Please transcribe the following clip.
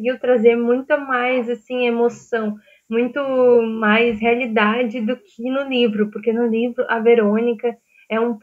trazer muita mais assim emoção, muito mais realidade do que no livro, porque no livro a Verônica é um